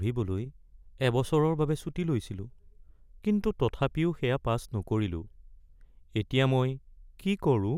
পঢ়িবলৈ এবছৰৰ বাবে ছুটী লৈছিলোঁ কিন্তু তথাপিও সেয়া পাছ নকৰিলোঁ। এতিয়া মই কি কৰোঁ?